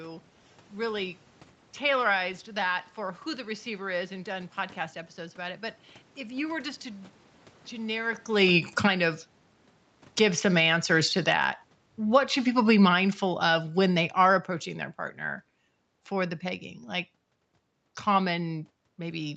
really tailorized that for who the receiver is and done podcast episodes about it. But if you were just to generically kind of give some answers to that, what should people be mindful of when they are approaching their partner for the pegging? Like common maybe